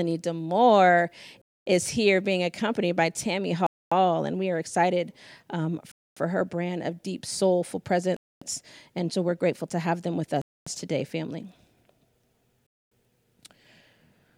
DeMore is here being accompanied by Tammy Hall, and we are excited um, for her brand of deep, soulful presence. And so we're grateful to have them with us today, family.